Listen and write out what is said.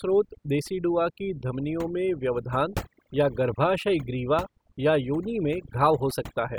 स्रोत देसिडुआ की धमनियों में व्यवधान या गर्भाशय ग्रीवा या योनि में घाव हो सकता है।